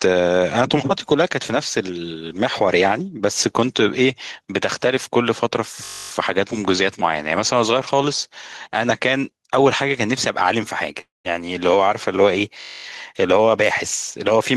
آه، أنا طموحاتي كلها كانت في نفس المحور يعني بس كنت بإيه بتختلف كل فترة في حاجات ومجزئيات معينة يعني مثلا وأنا صغير خالص أنا كان أول حاجة كان نفسي أبقى عالم في حاجة يعني اللي هو عارفة اللي هو إيه اللي هو باحث اللي هو فيما